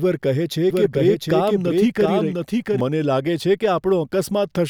કહે છે કે બ્રેક કામ નથી કરી રહી. મને લાગે છે કે આપણો અકસ્માત થશે.